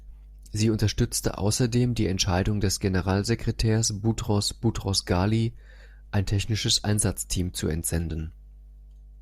Sie unterstützte außerdem die Entscheidung des Generalsekretärs Boutros Boutros-Ghali, ein technisches Einsatzteam zu entsenden.